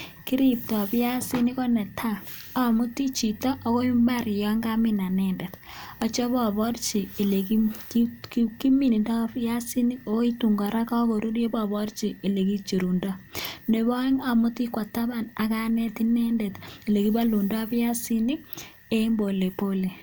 alechini piasik komiteii chekararanen nea akalenjiii nyooon amutin taban anetin. olekichoptaiii AK.olekipalundaii piasiik chutok